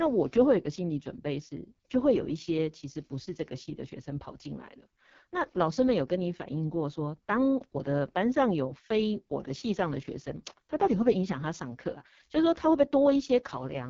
那我就会有个心理准备，是就会有一些其实不是这个系的学生跑进来了。那老师们有跟你反映过说，当我的班上有非我的系上的学生，他到底会不会影响他上课啊？就是说他会不会多一些考量，